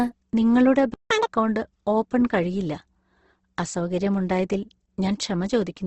നിങ്ങളുടെ bank account open ആക്കാൻ കഴിയില്ല. അസൗകര്യമുണ്ടായതില്‍ ഞാൻ ക്ഷമ ചോദിക്കുന്നു.